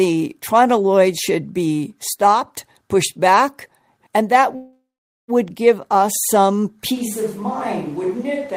the tronoloids should be stopped, pushed back, and that would give us some peace of mind, wouldn't it? That we may